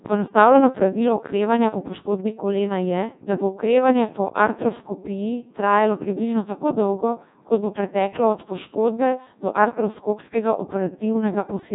Poenostavljeno pravilo okrevanja po poškodbi kolena je, da bo okrevanje po artroskopiji trajalo približno tako dolgo, kot bo preteklo od poškodbe do artroskopskega operativnega